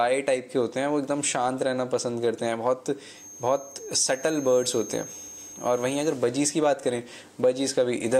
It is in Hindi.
गाय टाइप के होते हैं वो एकदम शांत रहना पसंद करते हैं बहुत बहुत सटल बर्ड्स होते हैं और वहीं अगर बजीज़ की बात करें बजीज़ कभी इधर